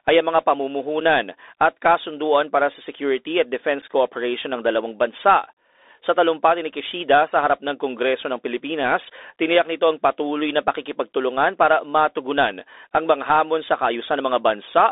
ay ang mga pamumuhunan at kasunduan para sa security at defense cooperation ng dalawang bansa. Sa talumpati ni Kishida sa harap ng Kongreso ng Pilipinas, tiniyak nito ang patuloy na pakikipagtulungan para matugunan ang mga hamon sa kaayusan ng mga bansa,